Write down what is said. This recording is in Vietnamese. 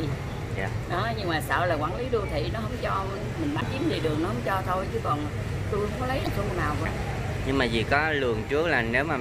yeah. Dạ. đó nhưng mà sợ là quản lý đô thị nó không cho mình bán chiếm lề đường nó không cho thôi chứ còn tôi không có lấy xu nào của Dạ. nhưng mà dì có lường trước là nếu mà